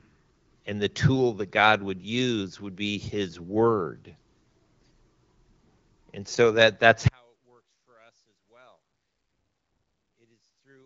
and the tool that God would use would be his word. And so that, that's how it works for us as well. It is through